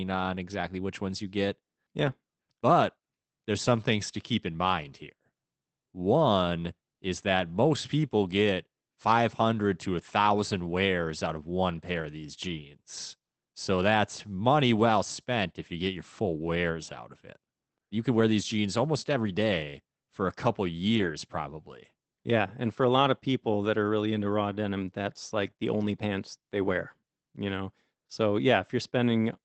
on exactly which ones you get yeah but there's some things to keep in mind here one is that most people get 500 to a thousand wears out of one pair of these jeans so that's money well spent if you get your full wears out of it you could wear these jeans almost every day for a couple years probably yeah, and for a lot of people that are really into raw denim, that's like the only pants they wear, you know. So, yeah, if you're spending